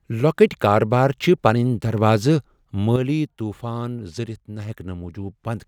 لۄكٕٹۍ کاروبار چھِ پنٕنۍ دروازٕ مٲلی طوُفان زرتھ نہ ہیکنہ موجوب بند